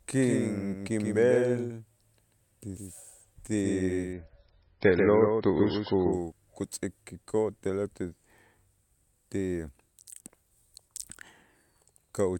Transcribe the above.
kin- kinb'el ti te'lo' tu'ux ku- kutz'äkikoo' te'lo' ti ti ka'